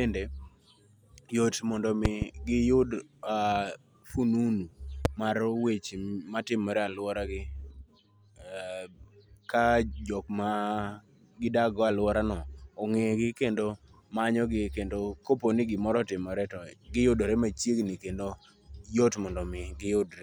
bende yot mondo omi giyud fununu mar weche matimore e alworagi. Ka jok ma gidak go e alworano ongégi, kendo manyogi, kendo ka po ni gimoro otimore to giyudore machiegni, kendo yot mondo giyudre